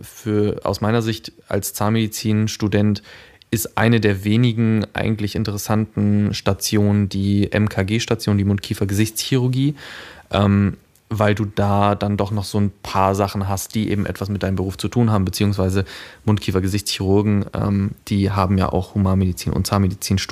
für aus meiner Sicht als Zahnmedizinstudent ist eine der wenigen eigentlich interessanten Stationen die MKG-Station, die Mundkiefer-Gesichtschirurgie, ähm, weil du da dann doch noch so ein paar Sachen hast, die eben etwas mit deinem Beruf zu tun haben, beziehungsweise Mundkiefer-Gesichtschirurgen, ähm, die haben ja auch Humanmedizin und Zahnmedizin